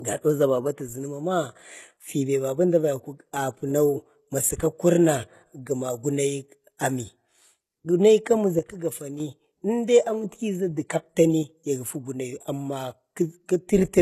gadauza baba tazənama ibabu əmda vaiko apunau, masa kakurna gəna gunayik ami, gunayi kamiza kə gafani amətkiza də kaptani ya gafi gunayu amma kə tətərtəra